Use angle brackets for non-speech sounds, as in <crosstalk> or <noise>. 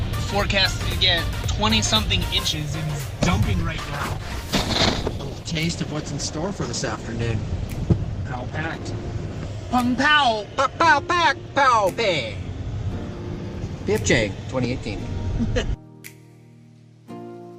forecasted to get 20 something inches and it's dumping right now. A little taste of what's in store for this afternoon. Pow packed. Pung pow! Pow pow pack! Pow pay! BFJ 2018. <laughs>